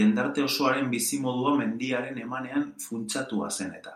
jendarte osoaren bizimodua mendiaren emanean funtsatua zen eta.